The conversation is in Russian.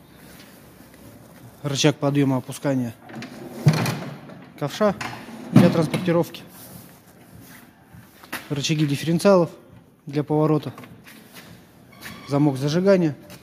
Рычаг подъема опускания ковша для транспортировки. Рычаги дифференциалов для поворота. Замок зажигания